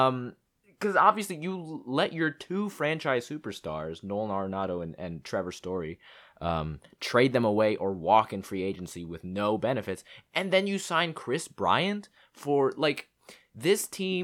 Um, because obviously you let your two franchise superstars, Nolan Arenado and, and Trevor Story, um, trade them away or walk in free agency with no benefits, and then you sign Kris Bryant for like this team